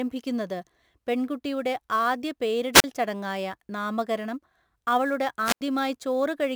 ആരംഭിക്കുന്നത് പെൺകുട്ടിയുടെ ആദ്യ പേരിടല്‍ ചടങ്ങായ നാമകരണം, അവളുടെ ആദ്യമായി ചോറ്